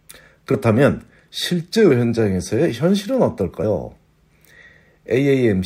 그렇다면 실제 의료 현장에서의 현실은 어떨까요? AAMC,